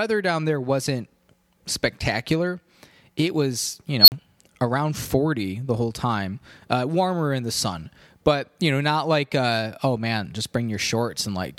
weather down there wasn't spectacular. It was, you know, around 40 the whole time, uh, warmer in the sun. But, you know, not like, uh, oh man, just bring your shorts and like